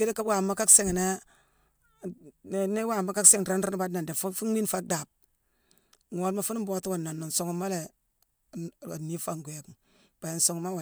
waama ka siighine nan nii waama kaa siighrane nruu baadenane déck fuufuu mhiine faa dhaabe. Ngoolema fuune mbootuma woo nanné. Nsuughune ma lé-a-nii-faa ngwééma. Bao nsuughuma awoo